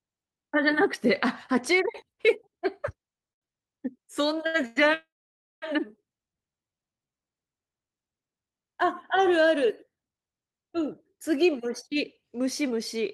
あ、じゃなくて、あ、爬虫類 そんなジャンル。あ、あるある。うん。次、虫。虫、虫。